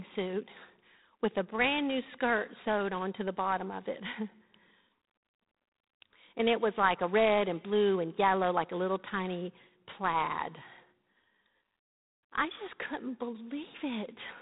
suit with a brand new skirt sewed onto the bottom of it. and it was like a red and blue and yellow, like a little tiny plaid. I just couldn't believe it.